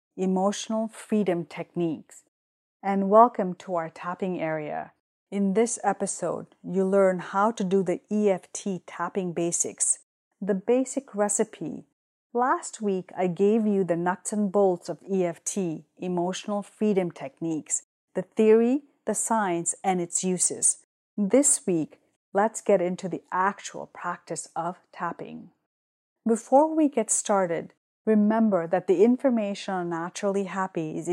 Emotional Freedom Techniques, and welcome to our tapping area. In this episode, you learn how to do the EFT tapping basics, the basic recipe. Last week, I gave you the nuts and bolts of EFT, Emotional Freedom Techniques, the theory, the science, and its uses. This week, let's get into the actual practice of tapping. Before we get started, remember that the information on Naturally Happy is